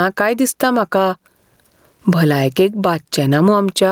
ना काय दिसता म्हाका. भलायकेक बादचेंना मूं आमच्या?